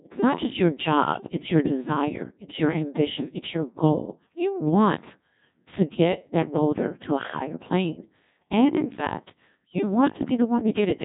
It's not just your job, it's your desire, it's your ambition, it's your goal. You want to get that boulder to a higher plane. And in fact, you want to be the one to get it